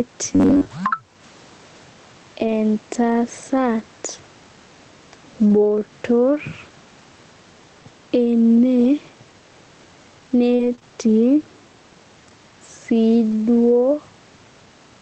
ketii entasat motor ene netii si duo